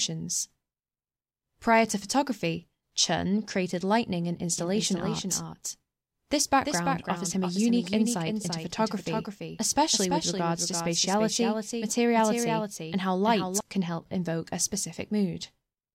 emotions. Prior to photography, Chen created lightning and installation art. This background offers him a unique insight into photography, especially with regards to spatiality, materiality, and how light can help invoke a specific mood.